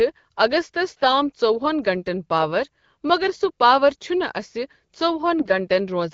Augustus تام ژۄوہن گنٛٹن پاور مگر سُہ پاور چھُنہٕ اسہِ ژۄۄہن گنٛٹن روزان